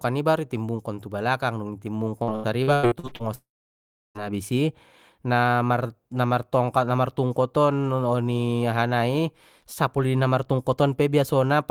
i baru itimbungkon tu balakang dung itimbungkon osar i baru itutung abis i na mar tongkat na mar tungkot on oni aha nai sapu lidi namartungkot on pe biasona